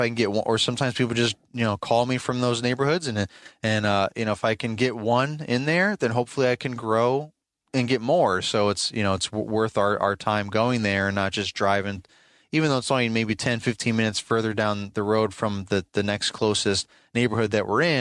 I can get one, or sometimes people just you know call me from those neighborhoods, and and uh, you know if I can get one in there, then hopefully I can grow and get more. So it's you know it's worth our our time going there and not just driving, even though it's only maybe 10, 15 minutes further down the road from the the next closest neighborhood that we're in.